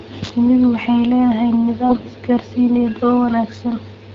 Shinnidu waxay leedahay nidaam isgaarsiineed oo wanaagsan.